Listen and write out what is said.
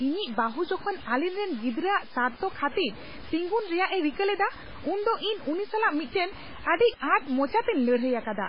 ᱤᱧᱤᱡ ᱵᱟᱹᱦᱩ ᱡᱚᱠᱷᱚᱱ ᱟᱹᱞᱤᱧ ᱨᱮᱱ ᱜᱤᱫᱽᱨᱟᱼᱟᱜ ᱥᱟᱨᱛᱷᱚ ᱠᱷᱟᱹᱛᱤᱨᱛᱤᱸᱜᱩᱱ ᱨᱮᱭᱟᱜᱼᱮ ᱨᱤᱠᱟᱹ ᱞᱮᱫᱟ ᱩᱱᱫᱚ ᱤᱧ ᱩᱱᱤ ᱥᱟᱞᱟᱜ ᱢᱤᱫᱴᱟᱝ ᱟᱹᱰᱤ ᱟᱸᱴ ᱢᱚᱪᱟᱛᱮᱧ ᱞᱟᱹᱲᱦᱟᱹᱭ ᱟᱠᱟᱫᱟ ᱾